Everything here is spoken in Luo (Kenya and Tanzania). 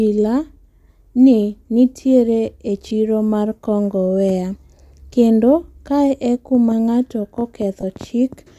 obila ni nitiere e chiro mar kongoweya kendo kae e kuma ng'ato koketho chik